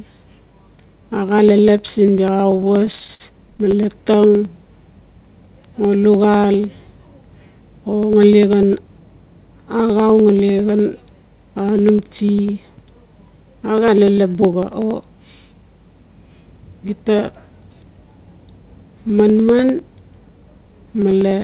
axa lelep siin bia xa waaas male tang no luxaal o ngali xan asau ngali xan axau num tsie axa lelep o gita manman male